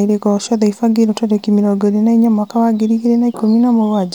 irĩko o ciothe ibangĩirwo tarĩki mĩrongo ĩrĩ na inya mwaka wa ngiri igĩrĩ na ikũmi na mũgwanja